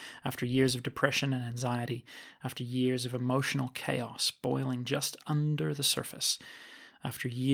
after years of depression and anxiety, after years of emotional chaos boiling just under the surface, after